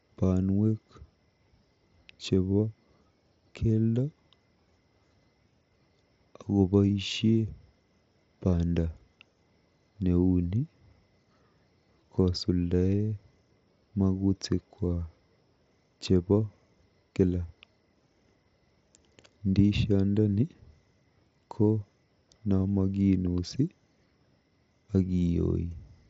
banwek chebo keldo akoboisie mising banda neuni kosuldae magutikwa chebo kila. Ndishiondoni ko namakinusii akiyooi